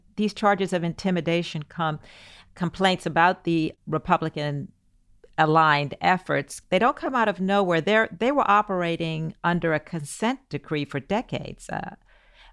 these charges of intimidation come, complaints about the Republican aligned efforts, they don't come out of nowhere. They they were operating under a consent decree for decades uh,